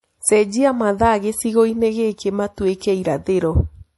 cenjĩa mathaa gĩcĩgoĩni gĩkĩ matũike irathĩro